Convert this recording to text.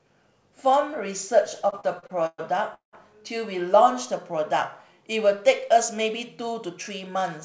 from research of the product till we launch the product it will take us maybe two to three months